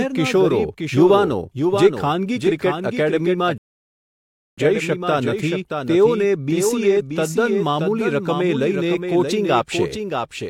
શહેરના ગરીબ કિશોરો, યુવાનો જે ખાનગી ક્રિકેટ એકેડેમીમાં જઇ શકતા નથી તેઓને બીસીએ તદ્દન મામૂલી રકમે લઇને કોચિંગ આપશે.